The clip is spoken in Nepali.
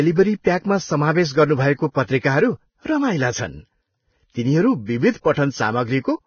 डेलिभरी प्याकमा समावेश गर्नुभएको पत्रिकाहरू रमाइला छन्। तिनीहरू विविध पठन सामग्रीको